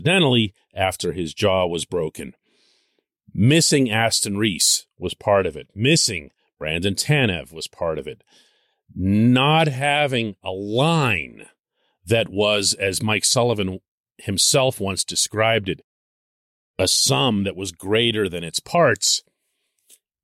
coincidentally after his jaw was broken. Missing Aston Reese was part of it. Missing Brandon Tanev was part of it. Not having a line that was, as Mike Sullivan himself once described it, a sum that was greater than its parts –